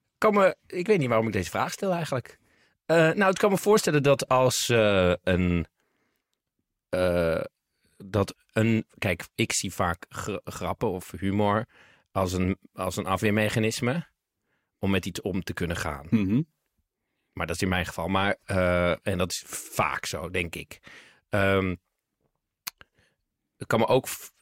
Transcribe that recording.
kan me, ik weet niet waarom ik deze vraag stel eigenlijk. Uh, nou, ik kan me voorstellen dat als eh, een... Eh, dat een... Kijk, ik zie vaak grappen of humor als een, als een afweermechanisme om met iets om te kunnen gaan. Mhm. Maar dat is in mijn geval. Maar, en dat is vaak zo, denk ik ik ehm, kan me ook,